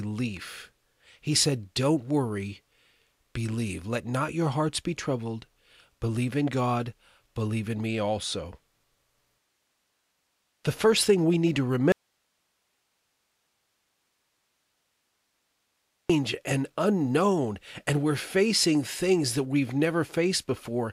belief. He said, Don't worry, believe. Let not your hearts be troubled. Believe in God, believe in me also. The first thing we need to remember strange and unknown, and we're facing things that we've never faced before,